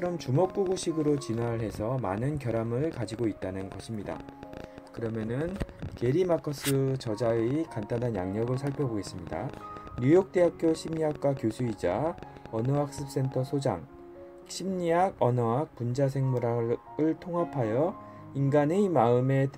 주먹구구식으로 진화해서 를 많은 결함을 가지고 있다는 것입니다. 그러면은 게리 마커스 저자의 간단한 양력을 살펴보겠습니다. 뉴욕대학교 심리학과 교수이자 언어학습센터 소장, 심리학, 언어학, 분자생물학을 통합하여 인간의 마음의